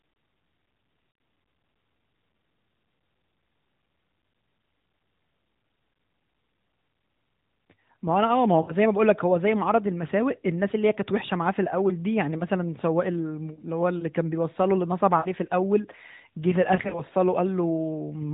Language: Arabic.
ما انا اه ما هو زي ما بقول لك هو زي معرض المساوئ الناس اللي هي كانت وحشه معاه في الاول دي يعني مثلا سواق الم- اللي هو اللي كان بيوصله اللي نصب عليه في الاول جه في الاخر وصله قال له